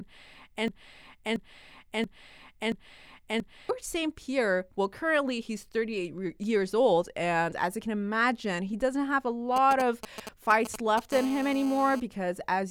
George St. Pierre, well, currently he's 38 re- years old. And as you can imagine, he doesn't have a lot of fights left in him anymore because as